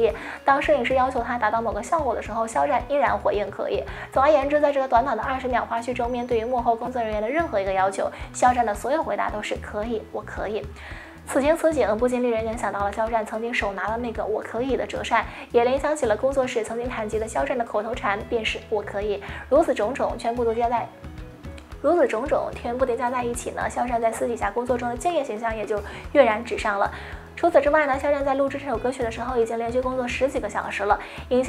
以；当摄影师要求他达到某个效果的时候，肖战依然回应可以。总而言之，在这个短短的二十秒花絮中，面对于幕后工作人员的任何一个要求，肖战的所有回答都是可以，我可以。此情此景，不禁令人联想到了肖战曾经手拿的那个“我可以”的折扇，也联想起了工作室曾经谈及的肖战的口头禅，便是“我可以”。如此种种全部都加，如此种种全部叠加在一起呢？肖战在私底下工作中的敬业形象也就跃然纸上了。除此之外呢，肖战在录制这首歌曲的时候，已经连续工作十几个小时了，隐